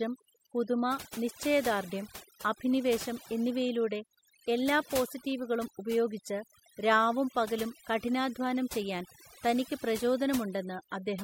പുതുമ, നിശ്ചയദാർഢ്യം, അഭിനിവേശം എന്നിവയിലൂടെ എല്ലാ പോസിറ്റീവുകളും ഉപയോഗിച്ച് രാവും പകലും കഠിനാധ്വാനം ചെയ്യാൻ തനിക്ക് പ്രചോദനമുണ്ടെന്ന് അദ്ദേഹം